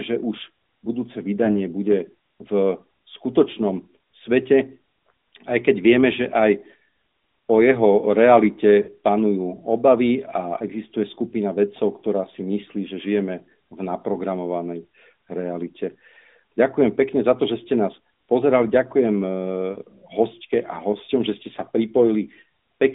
že už budúce vydanie bude v skutočnom svete, aj keď vieme, že aj O jeho realite panujú obavy a existuje skupina vedcov, ktorá si myslí, že žijeme v naprogramovanej realite. Ďakujem pekne za to, že ste nás pozerali. Ďakujem e, hostke a hostom, že ste sa pripojili.